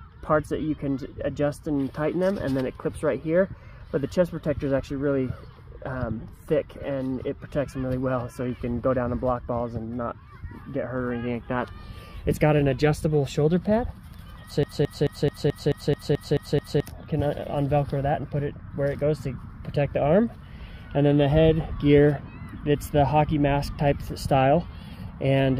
parts that you can adjust and tighten them, and then it clips right here. But the chest protector is actually really um, thick and it protects them really well, so you can go down and block balls and not get hurt or anything like that. It's got an adjustable shoulder pad, so can uh, unvelcro that and put it where it goes to protect the arm. And then the head gear, it's the hockey mask type style. And